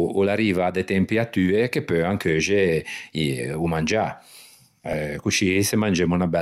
o l'arriva à de tempiatue che peuan cheuxe i o mangiâ. Coscì se mangemmo unna